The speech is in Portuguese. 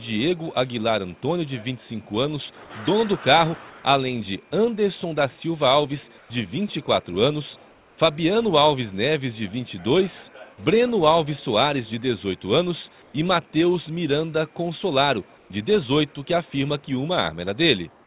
Diego Aguilar Antônio, de 25 anos, dono do carro, além de Anderson da Silva Alves, de 24 anos, Fabiano Alves Neves, de 22 Breno Alves Soares, de 18 anos, e Matheus Miranda Consolaro, de 18, que afirma que uma arma era dele.